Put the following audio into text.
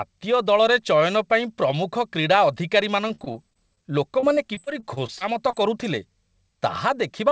ଜାତୀୟ ଦଳରେ ଚୟନ ପାଇଁ ପ୍ରମୁଖ କ୍ରୀଡ଼ା ଅଧିକାରୀମାନଙ୍କୁ ଲୋକମାନେ କିପରି ଖୋସାମତ କରୁଥିଲେ ତାହା ଦେଖିବା